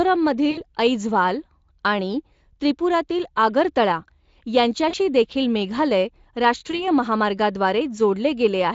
मिझोरममधील ऐझवाल आणि त्रिपुरातील आगरतळा यांच्याशीदेखील मेघालय राष्ट्रीय महामार्गाद्वारे जोडले गेले